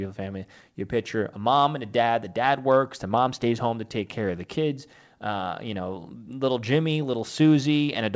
family, you picture a mom and a dad. The dad works, the mom stays home to take care of the kids. Uh, you know, little Jimmy, little Susie, and a